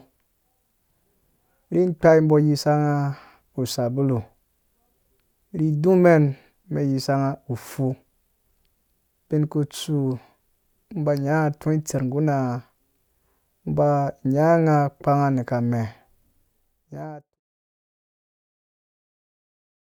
ukpai mbɔ yisa ngã “sabulu” ri dũmɛ̃n mɛn yisa nga tɔ itser nggu na nga ufu ubin kutsu ngo ba nyanga nga kpanga nu ame nyanga utoma nga kpanga nuku ame ngɔ nya nga ka idze fu